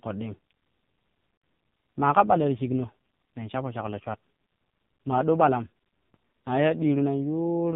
ƙoɗɗiim, maa ƙa ɓala ti shikno, nen sha po shaklo shwat maa ɗo ɓalam na iya ɗiiru nen yuur